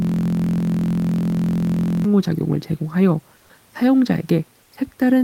상호작용을 제공하여 사용자에게 색다른